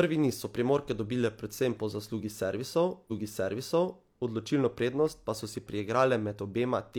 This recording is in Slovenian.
Prvi niz so Primorke dobile predvsem po zaslugi servisov, odločilno prednost pa so si priigrale med obema